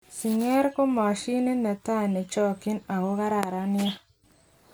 Singer ko moshinit netai nechokyin ako kararan nia.